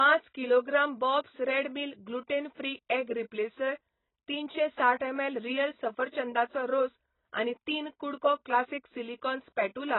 पांच kilogram Bob's red mill gluten free egg replacer, तीनशें साठ एमएल रियल सफरचंदाचो रोस आनी तीन कुडको क्लासिक सिलिकॉन स्पॅटुला